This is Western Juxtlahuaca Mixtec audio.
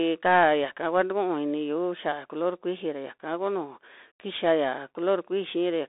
kaa, yaka kua tukuun iniyu xa color kuiji ra yaka ku nu kixa ya color kuiji xii ra,